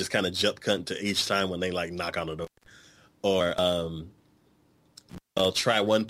just kind of jump cut to each time when they like knock on the door, or um, try one